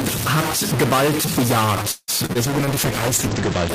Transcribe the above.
hat Gewalt bejaht, der sogenannte vergeistigte